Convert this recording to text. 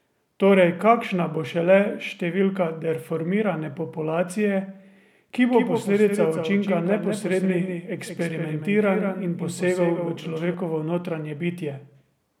Torej, kakšna bo šele številka deformirane populacije, ki bo posledica učinka neposrednih eksperimentiranj in posegov v človekovo notranje bitje?